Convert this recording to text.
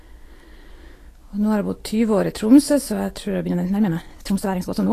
Og nå har jeg bodd tyve år i Tromsø, så jeg tror jeg begynner å n nærme meg tromsøværing så godt som noen.